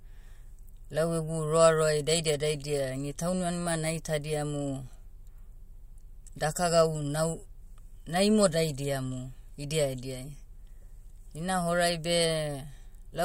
lau egu roaroai daidia daidia ini taunmanima naitadiamu, daka gau nau- na imodaidiamu, idia ediai. Ina horai beh, lau